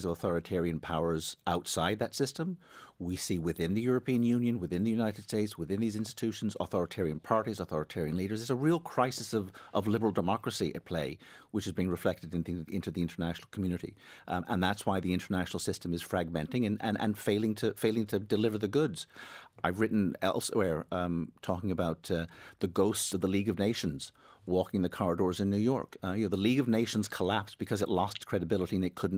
of authoritarian powers outside that system. We see within the European Union, within the United States, within these institutions, authoritarian parties, authoritarian leaders. There's a real crisis of, of liberal democracy at play, which is being reflected in the, into the international community. Um, and that's why the international system is fragmenting and, and, and failing, to, failing to deliver the goods. I've written elsewhere um, talking about uh, the ghosts of the League of Nations walking the corridors in New York. Uh, you know, the League of Nations collapsed because it lost credibility and it couldn't